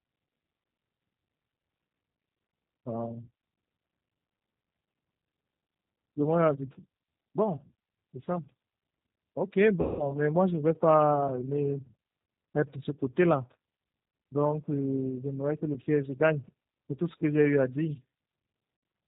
Voilà. Je vois avec- Bon, c'est ça. Ok, bon, mais moi, je ne vais pas aimer être de ce côté-là. Donc, euh, j'aimerais que le PSG gagne pour tout ce que j'ai eu à dire.